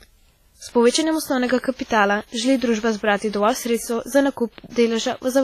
S povečanjem osnovnega kapitala želi družba zbrati dovolj sredstev za nakup deleža v